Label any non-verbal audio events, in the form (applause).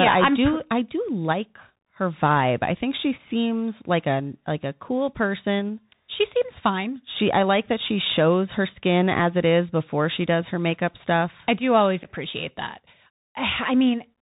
yeah, I I'm do. Pr- I do like her vibe. I think she seems like a like a cool person. She seems fine. She I like that she shows her skin as it is before she does her makeup stuff. I do always appreciate that. (sighs) I mean,